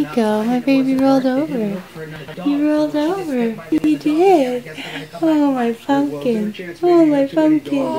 go. Oh, my baby rolled over. You rolled over. You did. Oh, my pumpkin. Oh, my pumpkin.